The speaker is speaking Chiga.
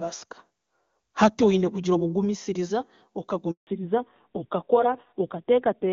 hati oine kugira obugumisiriza, okagumisiriza okakora, okateekateeka